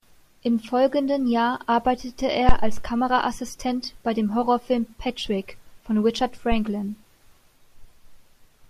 Im folgenden Jahr arbeitete er als Kameraassistent bei dem Horrorfilm "Patrick" von Richard Franklin.